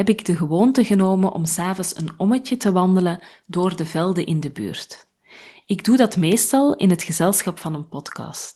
heb ik de gewoonte genomen om s'avonds een ommetje te wandelen door de velden in de buurt. Ik doe dat meestal in het gezelschap van een podcast.